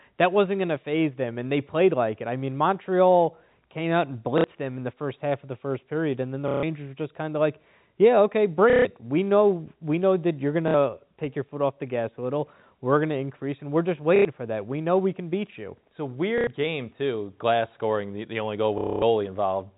that wasn't going to phase them, and they played like it. I mean, Montreal came out and blitzed them in the first half of the first period, and then the Rangers were just kind of like, "Yeah, okay, bring it. We know we know that you're gonna take your foot off the gas a little. We're gonna increase, and we're just waiting for that. We know we can beat you." It's a weird game too. Glass scoring the, the only goal goalie involved